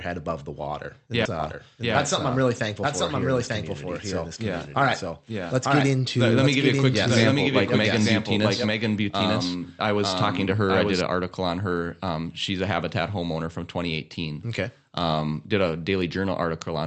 head above the water. And yeah. uh, that's something I'm really thankful for here in this community. So, yeah. All right. Let's get into. Let, let me give you a quick yes. example. Like yep. Megan Butinas, um, I was talking to her. I did an article on her. Um, she's a habitat homeowner from 2018. Okay. Um, did a daily journal article on